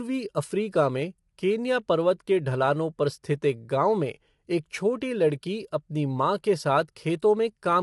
पूर्वी अफ्रीका में केन्या पर्वत के ढलानों पर स्थित एक गांव में, एक छोटी लड़की अपनी माँ के साथ खेतों में काम